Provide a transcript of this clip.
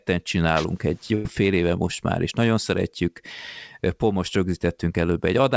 csinálunk egy jó fél éve most már, és nagyon szeretjük. Pont most rögzítettünk előbb egy